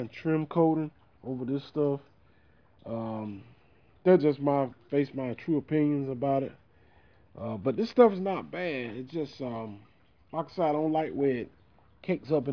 and trim coating over this stuff. Um, they're just my face, my true opinions about it. Uh, but this stuff is not bad. It's just um, like I said, I don't like where it kicks up in